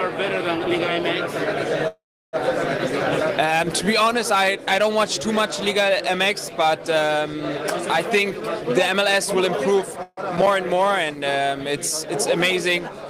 are better than Liga MX? Um, to be honest, I, I don't watch too much Liga MX, but um, I think the MLS will improve more and more, and um, it's it's amazing.